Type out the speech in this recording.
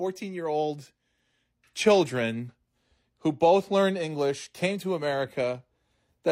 14 year old children who both learned English, came to America,